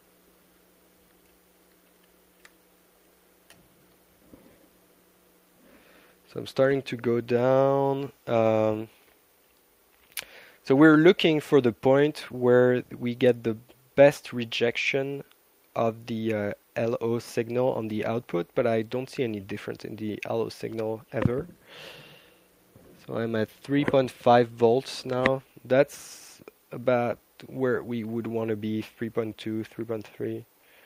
So I'm starting to go down. Um, so we're looking for the point where we get the best rejection of the uh, LO signal on the output, but I don't see any difference in the LO signal ever. So I'm at 3.5 volts now. That's about where we would want to be, 3.2, 3.3